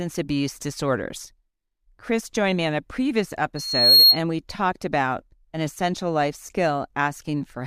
abuse disorders. Chris joined me on a previous episode, and we talked about an essential life skill asking for